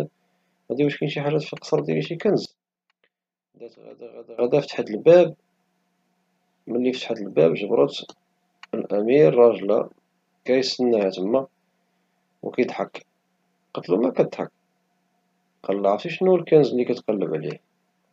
كتقول واش شي حد مخبع في القصر ديالي شي كنز ، بقات غدا غدا فتحت الباب، وملي فتحت الباب جبرت الأمير راجلها كيستناها تما وكيضحك، قاتلو مالك كتضحك؟ عرفتي الكنز لي كتقلب عليه